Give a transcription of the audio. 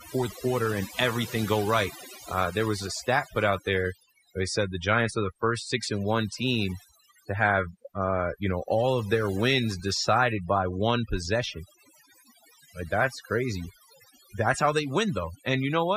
fourth quarter and everything go right. Uh, there was a stat put out there. They said the Giants are the first six and one team to have, uh, you know, all of their wins decided by one possession. Like that's crazy. That's how they win, though. And you know what?